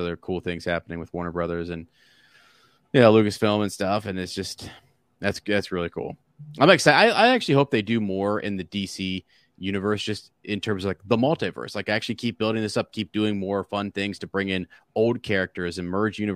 other cool things happening with Warner Brothers and yeah, Lucasfilm and stuff, and it's just that's that's really cool. I'm excited. I, I actually hope they do more in the DC universe, just in terms of like the multiverse. Like, actually keep building this up, keep doing more fun things to bring in old characters and merge